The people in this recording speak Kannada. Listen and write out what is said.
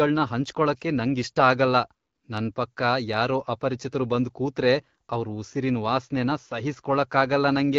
ಹಂಚ್ಕೊಳಕ್ಕೆ ನಂಗಿಷ್ಟ ಆಗಲ್ಲ. ನನ್ ಪಕ್ಕ ಯಾರೋ ಅಪರಿಚಿತ್ರು ಬಂದ್ ಕೂತ್ರೆ ಅವ್ರ್ ಉಸಿರಿನ್ ವಾಸ್ನೆನ ಸಹಿಸ್ಕೊಳಕ್ಕಾಗಲ್ಲ ನಂಗೆ.